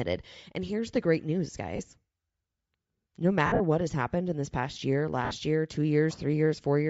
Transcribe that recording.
And here's the great news, guys no matter what has happened in this past year, last year, two years, three years, four